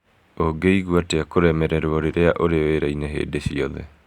Ũngĩigua atĩa kũrũmererwo rĩrĩa ũrĩ wĩra-inĩ hĩndĩ ciothe?